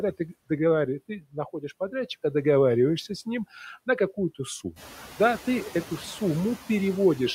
ты, договариваешь, ты находишь подрядчика, договариваешься с ним на какую-то сумму. Да, ты эту сумму переводишь